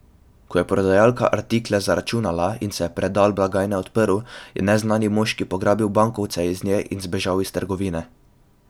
Ko je prodajalka artikle zaračunala in se je predal blagajne odprl, je neznani moški pograbil bankovce iz nje in zbežal iz trgovine.